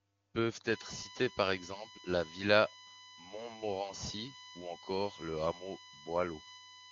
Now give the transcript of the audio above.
Peuvent être cités par exemple la villa Montmorency ou encore le hameau Boileau.